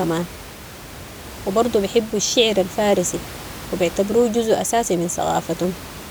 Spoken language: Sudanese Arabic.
الكمان و برضو بحبو الشعر الفارسي و بعتبروهو جزو اساسي من ثقافتهم.